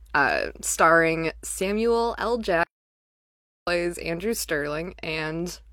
uh, starring Samuel L. Jackson, plays Andrew Sterling, and